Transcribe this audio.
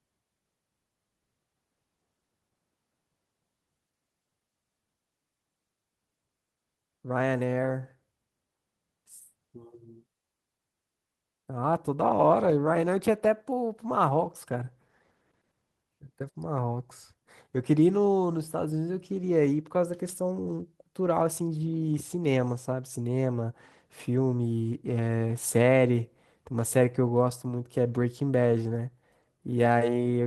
Ryanair. Ah, toda hora. Ryanair tinha até pro, pro Marrocos, cara. Até pro Marrocos. Eu queria ir no, nos Estados Unidos, eu queria ir por causa da questão cultural, assim, de cinema, sabe? Cinema, filme, eh, série. Tem uma série que eu gosto muito que é Breaking Bad, né? E aí eu